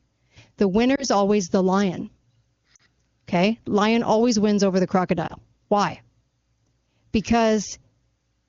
The winner is always the lion. Okay. Lion always wins over the crocodile. Why? Because,